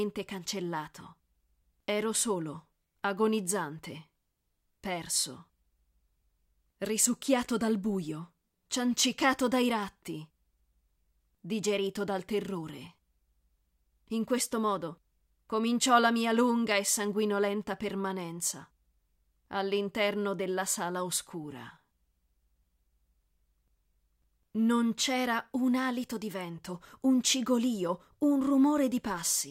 cancellato. Ero solo, agonizzante, perso risucchiato dal buio, ciancicato dai ratti, digerito dal terrore. In questo modo cominciò la mia lunga e sanguinolenta permanenza all'interno della sala oscura. Non c'era un alito di vento, un cigolio, un rumore di passi.